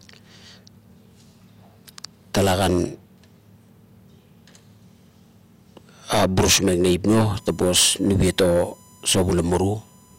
talakan a burusmeng neip nuo